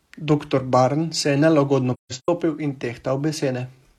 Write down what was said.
Doktor Barn se je nelagodno prestopil in tehtal besede.